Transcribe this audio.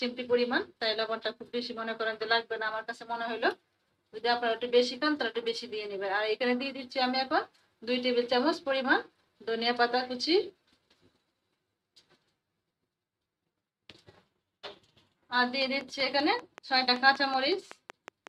চিমটি পরিমাণ তাই লবণটা খুব বেশি মনে করেন যে লাগবে না আমার কাছে মনে হলো যদি আপনারা একটু বেশি খান তাহলে একটু বেশি দিয়ে নেবেন আর এখানে দিয়ে দিচ্ছি আমি এখন দুই টেবিল চামচ পরিমাণ ধনিয়া পাতা কুচি আর দিয়ে দিচ্ছি এখানে ছয়টা কাঁচামরিচ